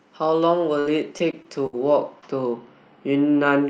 how long will it take to walk to Yunnan